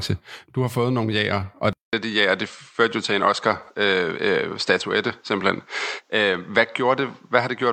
Du har fået nogle jager, og et af de jager, det førte jo til en Oscar-statuette øh, øh, simpelthen. Øh, hvad, gjorde det, hvad har det gjort